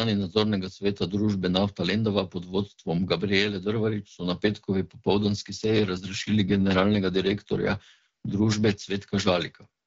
člani nadzornega sveta družbe Nafta Lendava pod vodstvom Gabrijele Drvarič so na petkovi popoldanski seji razrešili generalnega direktorja družbe Cvetka Žalika.